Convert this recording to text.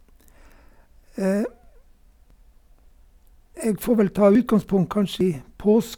Jeg får vel ta utgangspunkt, kanskje, i påska.